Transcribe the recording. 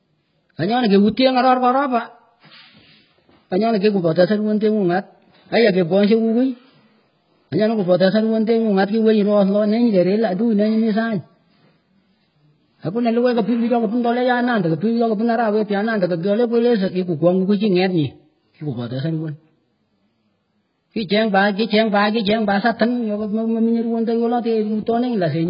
Kanyonah kewutyah ngaror keropan kanyonah kikupotesan ruwahndenguh ngat haiyah kepkwongshah kukiy onyonah kikupotesan ruwendenguhh ngat kiwenyih ros loh nenyih kereluh adui nenyin mih sany akuna likuy kapich choh kapin chleh yanah endah kapich choh kapin arahwet yandah enda kyole kwelesah kikuh kwang kukiy kingetanyih kikupotesan ruwon kicheng pat kicheng pat satin nyopah mememinyeh ruwandah nyoh